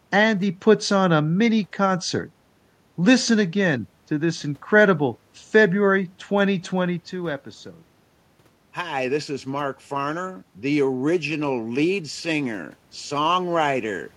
and he puts on a mini concert. Listen again to this incredible February 2022 episode. Hi, this is Mark Farner, the original lead singer, songwriter,